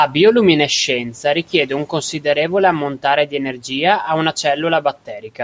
bioluminescenza richiede un considerevole ammontare di energia a una cellula batterica.